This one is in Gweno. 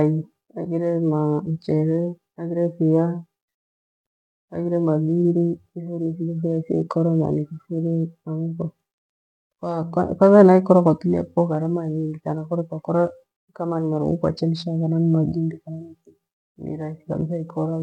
haghire mchere, haghire via, haghire magimbi ni vijo rahisi ikoa angiu kwanzahena ikora kwatumia fo gharama nyingi thana, kole ni marughu kwachemka kana ni magimbi kana ni iki ni rahithi kabitha ikira